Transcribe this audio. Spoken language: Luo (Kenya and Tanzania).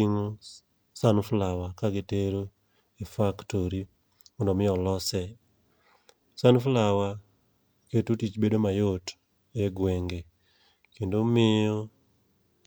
sunflower kagitero e mondo omi olose. Sun flower keto tich bedo mayot e gwenge, kendo